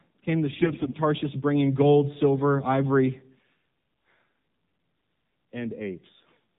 came the ships of Tarshish bringing gold, silver, ivory, and apes.